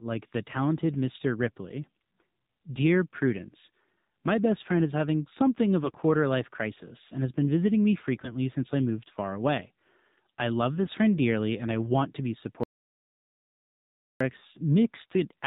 like the talented Mr. Ripley? Dear Prudence, my best friend is having something of a quarter life crisis and has been visiting me frequently since I moved far away. I love this friend dearly and I want to be supportive. expressed mixed